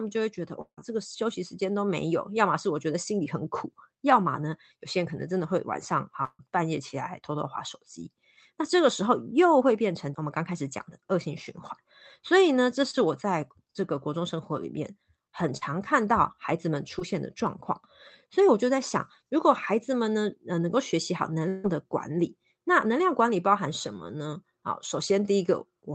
们就会觉得这个休息时间都没有。要么是我觉得心里很苦，要么呢，有些人可能真的会晚上啊半夜起来偷偷划手机。那这个时候又会变成我们刚开始讲的恶性循环。所以呢，这是我在。这个国中生活里面，很常看到孩子们出现的状况，所以我就在想，如果孩子们呢，呃，能够学习好能的管理，那能量管理包含什么呢？好，首先第一个，我